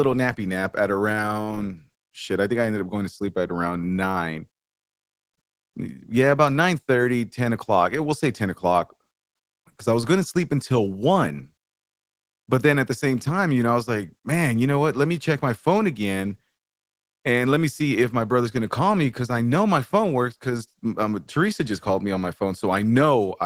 little nappy nap at around shit. I think I ended up going to sleep at around nine yeah, about 9 30, 10 o'clock. It eh, will say 10 o'clock because I was going to sleep until 1. But then at the same time, you know, I was like, man, you know what? Let me check my phone again and let me see if my brother's going to call me because I know my phone works because um, Teresa just called me on my phone. So I know I